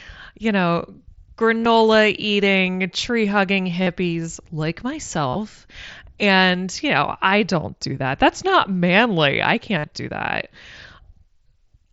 you know, granola eating, tree hugging hippies like myself. And, you know, I don't do that. That's not manly. I can't do that.